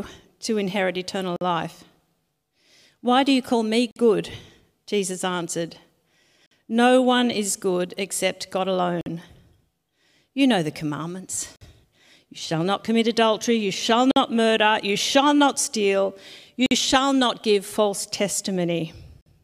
to inherit eternal life. Why do you call me good? Jesus answered, No one is good except God alone. You know the commandments. You shall not commit adultery, you shall not murder, you shall not steal, you shall not give false testimony.